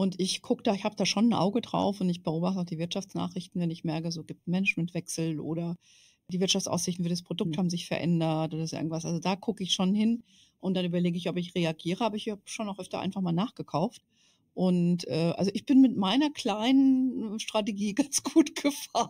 Und ich gucke da, ich habe da schon ein Auge drauf und ich beobachte auch die Wirtschaftsnachrichten, wenn ich merke, so gibt Managementwechsel oder die Wirtschaftsaussichten für das Produkt mhm. haben sich verändert oder so irgendwas. Also da gucke ich schon hin und dann überlege ich, ob ich reagiere. Aber ich habe schon auch öfter einfach mal nachgekauft. Und äh, also ich bin mit meiner kleinen Strategie ganz gut gefahren,